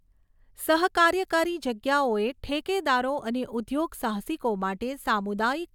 સહકાર્યકારી જગ્યાઓ એ ઠેકેદારો અને ઉદ્યોગસાહસિકો માટે સામુદાયિક